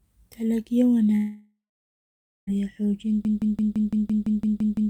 Dalagyo wanaagsan caawiya xoojinta